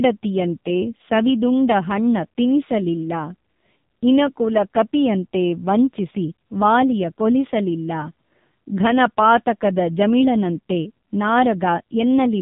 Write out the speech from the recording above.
ಬೇಡತಿಯಂತೆ ಸವಿದುಂಡ ಹಣ್ಣ ತಿನಿಸಲಿಲ್ಲ ಇನಕುಲ ಕಪಿಯಂತೆ ವಂಚಿಸಿ ವಾಲಿಯ ಕೊಲಿಸಲಿಲ್ಲ ಘನ ಪಾತಕದ ಜಮಿಳನಂತೆ ನಾರಗ ಎನ್ನಲಿಲ್ಲ.